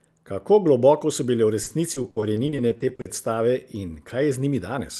Kako globoko so bile v resnici vkoreninjene te predstave in kaj je z njimi danes?